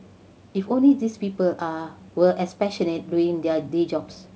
if only these people are were as passionate doing their day jobs